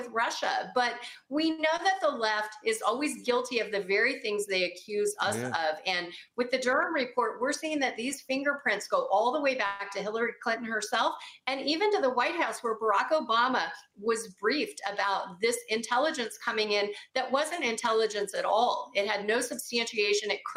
with Russia. But we know that the left is always guilty of the very things they accuse us yeah. of. And with the Durham report, we're seeing that these fingerprints go all the way back to Hillary Clinton herself and even to the White House, where Barack Obama was briefed about this intelligence coming in that wasn't intelligence at all. It had no substantiation, it